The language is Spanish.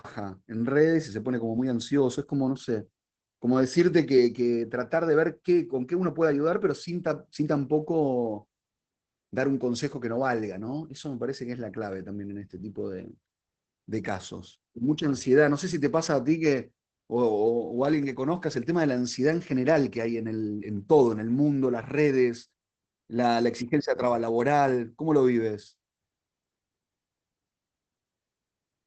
trabaja en redes y se pone como muy ansioso. Es como, no sé, como decirte que, que tratar de ver qué, con qué uno puede ayudar, pero sin, ta- sin tampoco dar un consejo que no valga, ¿no? Eso me parece que es la clave también en este tipo de, de casos, mucha ansiedad. No sé si te pasa a ti que, o, o, o a alguien que conozcas, el tema de la ansiedad en general que hay en, el, en todo, en el mundo, las redes, la, la exigencia laboral, ¿cómo lo vives?